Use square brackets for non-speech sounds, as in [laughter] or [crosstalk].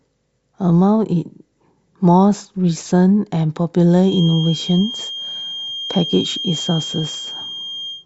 among it [unintelligible] recent and popular innovations packaged its sauces